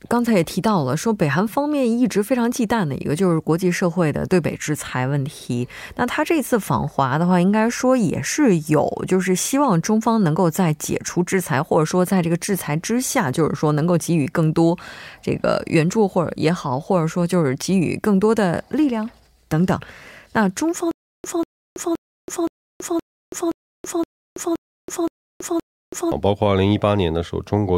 刚才也提到了，说北韩方面一直非常忌惮的一个就是国际社会的对北制裁问题。那他这次访华的话，应该说也是有，就是希望中方能够在解除制裁，或者说在这个制裁之下，就是说能够给予更多这个援助，或者也好，或者说就是给予更多的力量等等。那中方包括二零一八年的时候，中国